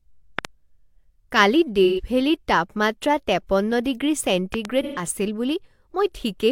কালি Death ভেলীত তাপমাত্ৰা তেপন্ন ডিগ্ৰী চেণ্টিগ্ৰেড আছিল বুলি মই ঠিকেই